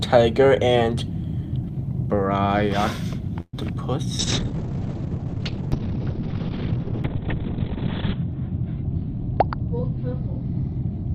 Tiger and Bry Octopus.